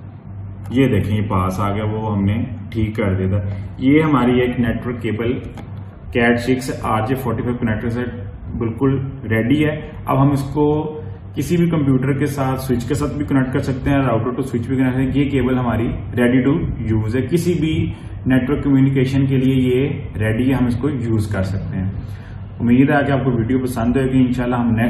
ये देखें ये पास आ गया वो हमने ठीक कर दिया था ये हमारी एक network cable cat six R J forty five connector से बिल्कुल रेडी है अब हम इसको किसी भी कंप्यूटर के साथ स्विच के साथ भी कनेक्ट कर सकते हैं राउटर टू स्विच भी कनेक्ट कर ये केबल हमारी रेडी टू यूज़ है किसी भी नेटवर्क कम्युनिकेशन के लिए ये रेडी है हम इसको यूज़ कर सकते हैं उम्मीद है कि आपको वीडियो पसंद होगी इंशाल्लाह हम